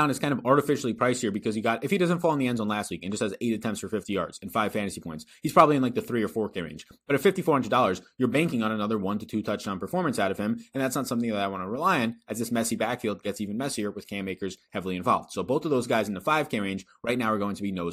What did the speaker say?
Brown is kind of artificially priced here because he got, if he doesn't fall in the end zone last week and just has eight attempts for 50 yards and five fantasy points, he's probably in like the three or four K range. But at $5,400, you're banking on another one to two two touchdown performance out of him. And that's not something that I want to rely on as this messy backfield gets even messier with Cam Akers heavily involved. So both of those guys in the 5K range right now are going to be no's